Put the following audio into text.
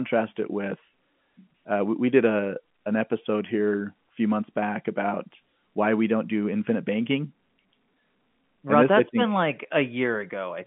contrast it with uh, we, we did a an episode here a few months back about why we don't do infinite banking that this, that's think, been like a year ago, I